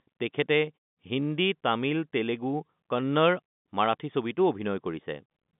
তেখেতে হিন্দী, তামিল, তেলেগু, কন্নড়া, মাৰাঠী ছবিতো অভিনয় কৰিছে।